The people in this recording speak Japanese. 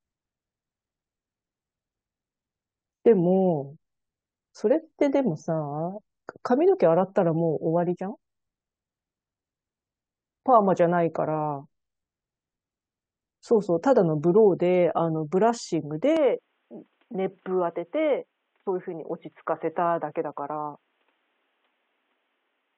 でも、それってでもさ、髪の毛洗ったらもう終わりじゃんパーマじゃないから、そうそう、ただのブローで、あの、ブラッシングで、熱風当てて、そういうふうに落ち着かせただけだから、